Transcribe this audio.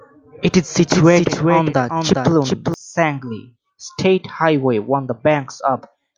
It is situated on the Chiplun-Sangli state highway on the banks of